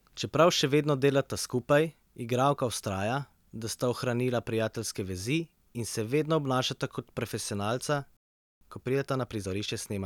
Čeprav še vedno delata skupaj, igralka vztraja, da sta ohranila prijateljske vezi in se vedno obnašata kot profesionalca, ko prideta na prizorišče snemanja.